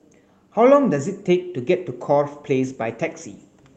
how long does it take to get to Corfe Place by taxi